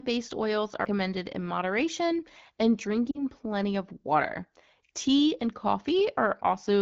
based oils are recommended in moderation and drinking plenty of water. Tea and coffee are also